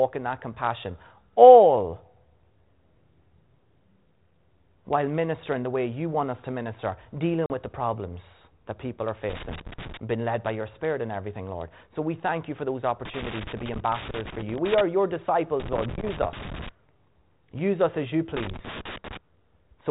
walk in that compassion. All while ministering the way you want us to minister, dealing with the problems that people are facing been led by your Spirit in everything, Lord. So we thank you for those opportunities to be ambassadors for you. We are your disciples, Lord. Use us. Use us as you please. So